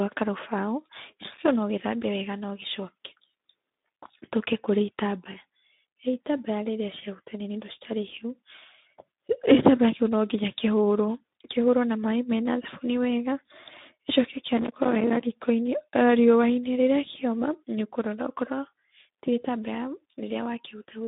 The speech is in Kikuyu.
rwa karũbaũ gĩcĩko kĩu no gĩthambio wega na ũgĩcokere. Tũke kũrĩ itambaya , itambaya rĩrĩa ciahutania na indo itarĩ hĩu gĩtambaya kĩu nonginya kĩhũrwo, kĩhũrwo na maĩ mena thabuni wega gĩcoke kĩaĩkwo wega riko-inĩ riũa-inĩ nĩgetha rĩrĩa kioma nĩukũrora okorwo ti gĩtambaya rĩrĩa wakĩhutahutia